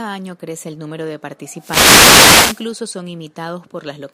año crece el número de participantes, incluso son imitados por las